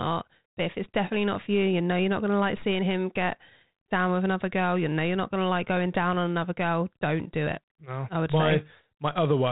not. But if it's definitely not for you, you know you're not going to like seeing him get down with another girl. You know you're not going to like going down on another girl. Don't do it. No. I would my, say. My other